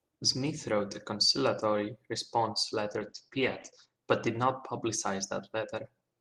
Smith wrote a conciliatory response letter to Piatt, but did not publicize that letter.